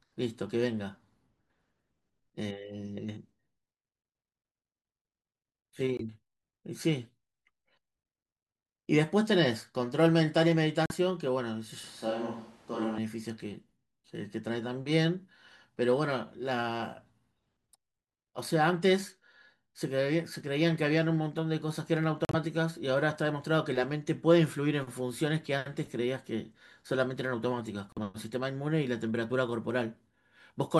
listo, que venga. Eh, Sí, y sí. Y después tenés control mental y meditación, que bueno, eso ya sabemos todos los beneficios que, que, que trae también. Pero bueno, la, o sea, antes se creía- se creían que habían un montón de cosas que eran automáticas y ahora está demostrado que la mente puede influir en funciones que antes creías que solamente eran automáticas, como el sistema inmune y la temperatura corporal. Vos con